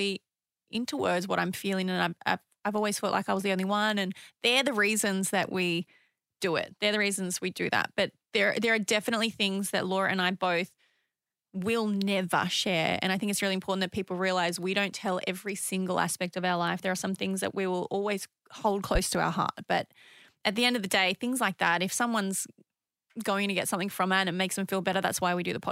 into words what I'm feeling and I, I uh, I've always felt like I was the only one. And they're the reasons that we do it. They're the reasons we do that. But there, there are definitely things that Laura and I both will never share. And I think it's really important that people realize we don't tell every single aspect of our life. There are some things that we will always hold close to our heart. But at the end of the day, things like that, if someone's going to get something from it and it makes them feel better, that's why we do the